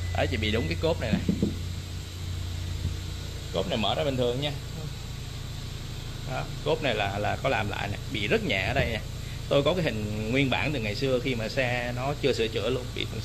đấy chỉ bị đúng cái cốt này này cốt này mở ra bình thường nha đó, cốt này là là có làm lại này bị rất nhẹ ở đây nè tôi có cái hình nguyên bản từ ngày xưa khi mà xe nó chưa sửa chữa luôn bị phần